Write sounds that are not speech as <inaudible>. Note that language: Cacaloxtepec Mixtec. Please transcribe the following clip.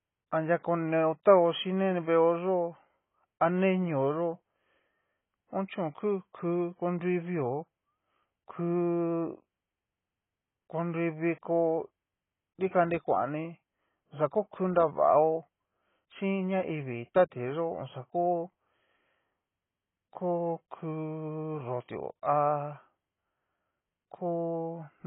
anria konetao chín ni veoyó, ane ñooyó ocho o ku kú onrui vio ku. <hesitation> konrui viko nikanikuani, xaoku nravao xin ñaivii tati yó'o xakó koku nrotio há ko